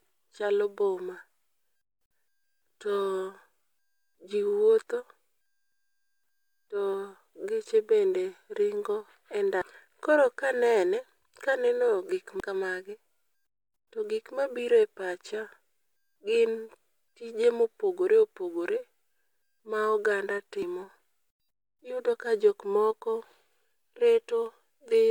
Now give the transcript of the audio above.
chalo boma to jii wuotho to geche bende ringo e ndara .Koro kanene kaneno gik kamagi to gik mabire pacha gin tije mopogore opogore ma oganda timo. Iyudo ka jok moko reto dhiyo